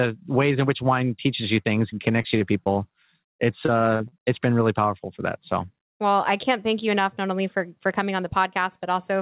the ways in which wine teaches you things and connects you to people. It's uh, it's been really powerful for that. So. Well, I can't thank you enough, not only for for coming on the podcast, but also